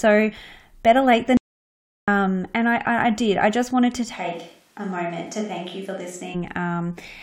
So better late than Um, and I, I did. I just wanted to take a moment to thank you for listening. Um,